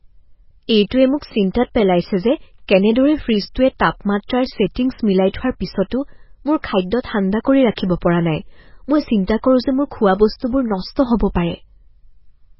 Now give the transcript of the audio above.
এইটোৱে মোক চিন্তাত পেলাইছে যে কেনেদৰে ফ্ৰিজটোৱে তাপমাত্ৰাৰ ছেটিংছ মিলাই থোৱাৰ পিছতো মোৰ খাদ্য ঠাণ্ডা কৰি ৰাখিব পৰা নাই মই চিন্তা কৰো যে মোৰ খোৱাবস্তুবোৰ নষ্ট হ'ব পাৰে।